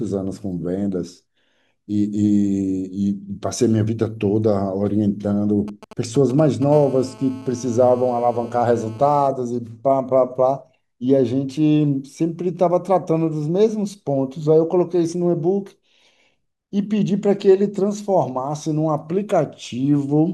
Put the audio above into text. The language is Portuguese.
anos com vendas e, e, e passei minha vida toda orientando pessoas mais novas que precisavam alavancar resultados e pá, pá, pá. E a gente sempre estava tratando dos mesmos pontos. Aí eu coloquei isso no e-book e pedi para que ele transformasse num aplicativo